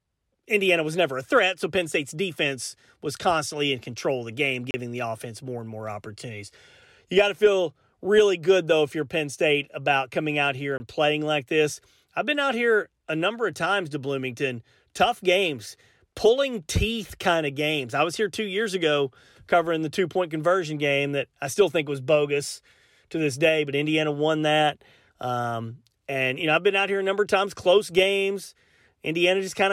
Indiana was never a threat, so Penn State's defense was constantly in control of the game, giving the offense more and more opportunities. You got to feel really good, though, if you're Penn State about coming out here and playing like this. I've been out here a number of times to Bloomington, tough games, pulling teeth kind of games. I was here two years ago covering the two point conversion game that I still think was bogus to this day, but Indiana won that. Um, and, you know, I've been out here a number of times, close games. Indiana just kind